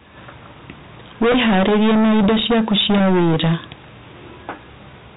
wĩharĩrie na indo ciaku cia wĩra